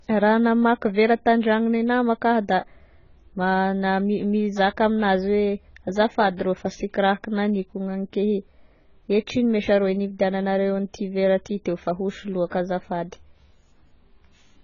Raha namaky vera tandragnone namako aho da ma- na mi- mizaka aminazy hoe: azafady rô fa sy ky raha kinaniko gn'anike i, etrigno me sha rô e nividiagnanareo agn'ity vera ty teo fa soloiko azafady.